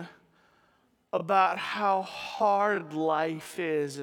about how hard life is